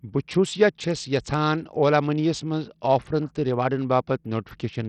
بہٕ چھَُس یا چھَس یژھان اولا مٔنی یس منٛز آفرن تہٕ ریوارڑن باپتھ نوٹفکیشن